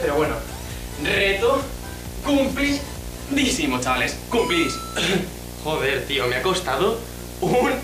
pero bueno. Reto cumplido. Cumplidísimo, chavales, cumplidísimo. Joder, tío, me ha costado un